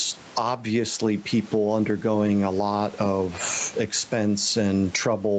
obviously people undergoing a lot of expense and trouble